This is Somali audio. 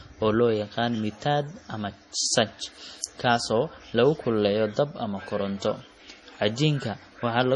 oo loo yaqaan mitaad ama saj, kaasoo lagu kululeeyo dab ama koronto. Cajiinka waxaa